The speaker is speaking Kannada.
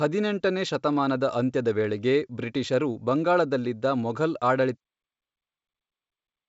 ಹದಿನೆಂಟನೇ ಶತಮಾನದ ಅಂತ್ಯದ ವೇಳೆಗೆ, ಬ್ರಿಟಿಷರು ಬಂಗಾಳದಲ್ಲಿದ್ದ ಮೊಘಲ್ ಆಡಳಿತ ವರ್ಗವನ್ನು ಪದಚ್ಯುತಗೊಳಿಸಿದರು.